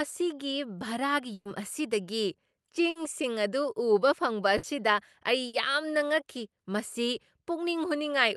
ꯃꯁꯤꯒꯤ ꯚꯥꯔꯥꯒꯤ ꯌꯨꯝ ꯑꯁꯤꯗꯒꯤ ꯆꯤꯡꯁꯤꯡ ꯑꯗꯨ ꯎꯕ ꯐꯪꯕ ꯑꯁꯤꯗ ꯑꯩ ꯌꯥꯝꯅ ꯉꯛꯈꯤ ꯫ ꯃꯁꯤ ꯄꯨꯛꯅꯤꯡ ꯍꯨꯅꯤꯡꯉꯥꯏ